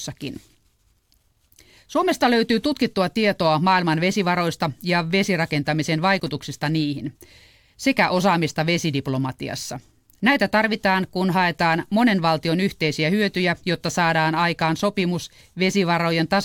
jatkossakin. Suomesta löytyy tutkittua tietoa maailman vesivaroista ja vesirakentamisen vaikutuksista niihin, sekä osaamista vesidiplomatiassa. Näitä tarvitaan, kun haetaan monen valtion yhteisiä hyötyjä, jotta saadaan aikaan sopimus vesivarojen